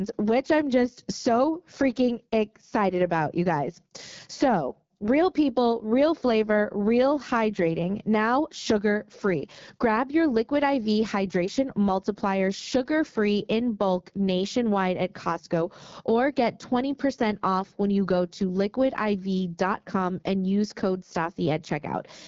which I'm just so freaking excited about, you guys. So, Real people, real flavor, real hydrating, now sugar free. Grab your Liquid IV Hydration Multiplier sugar free in bulk nationwide at Costco or get 20% off when you go to liquidiv.com and use code STASSI at checkout.